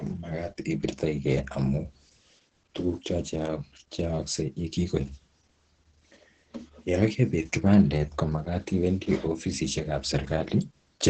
magat ipirtokeiy amu, tuguk cho che che aaksei yekikoit. Yekabet kipandet ko magat iwendi ofisishekab serikali, che